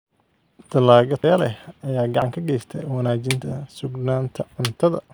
Dalagyo tayo leh ayaa gacan ka geysta wanaajinta sugnaanta cuntada.